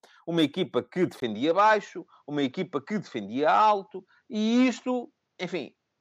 uma equipa que defendia baixo, uma equipa que defendia alto, e isto, enfim,